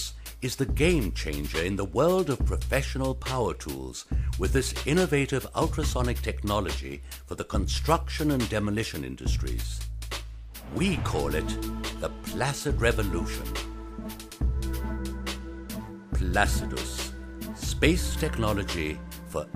is the game changer in the world of professional power tools with this innovative ultrasonic technology for the construction and demolition industries. We call it the Placid Revolution. Placidus, space technology for